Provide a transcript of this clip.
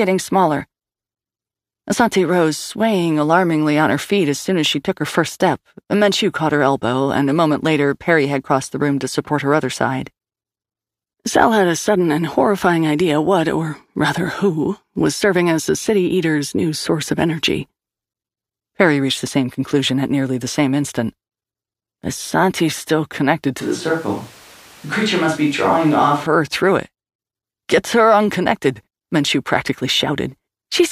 getting smaller. Asanti rose, swaying alarmingly on her feet as soon as she took her first step, Menchu caught her elbow, and a moment later, Perry had crossed the room to support her other side. Sal had a sudden and horrifying idea what, or rather who, was serving as the City Eater's new source of energy. Perry reached the same conclusion at nearly the same instant. Asanti's still connected to the circle. The creature must be drawing off her through it. Gets her unconnected, Menchu practically shouted. She's